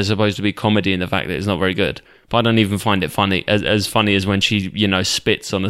supposed to be comedy in the fact that it's not very good, but I don't even find it funny as, as funny as when she you know spits on a